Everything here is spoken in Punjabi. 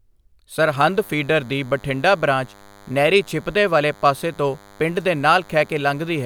ਸਰਹਿੰਦ ਫੀਡਰ ਦੀ ਬਠਿੰਡਾ ਬਰਾਂਚ ਨਹਿਰੀ ਛਿਪਦੇ ਵਾਲੇ ਪਾਸੇ ਤੋਂ ਪਿੰਡ ਨਾਲ ਖਹਿ ਕੇ ਲੰਘਦੀ